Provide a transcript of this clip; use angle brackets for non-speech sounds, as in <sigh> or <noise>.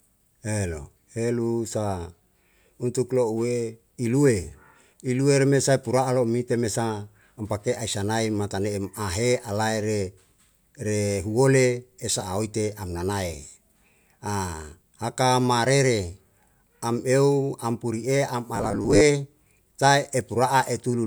Helo helu sa untuk lo'ue iluwe, iluwerme sae pura a lo'o mite me sa'a am pake ae syanae matane em ahe alae re re huole esa'a uite am naane <hesitation> aka marere am eu am puri e am ala luwe sae etura'a etu